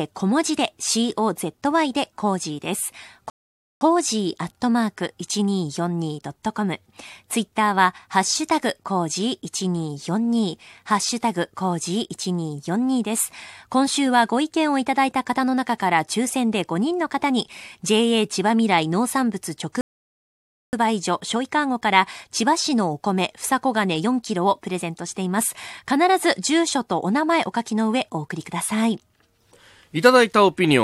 小文字で、COZY でコージーです。コージーアットマーク 1242.com。ツイッターは、ハッシュタグコージー1242、ハッシュタグコージー1242です。今週はご意見をいただいた方の中から抽選で5人の方に、JA 千葉未来農産物直売所、ショイカーゴから千葉市のお米、房小金4キロをプレゼントしています。必ず住所とお名前お書きの上お送りください。いただいたオピニオ